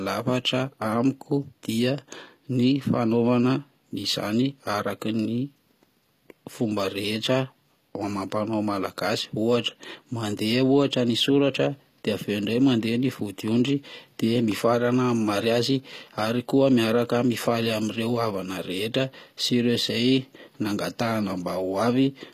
lafatra amiko dia ny fanaovana izany araka ny fomba rehetra fomba amam-panao malagasy, ohatra mandeha ohatra ny soratra de aveo indray mandeha ny vody ondry dia mifarana amin'ny mariazy, ary ko miaraka mifaly amin'ireo havana rehetra sy ireo izay nangatahana mba ho avy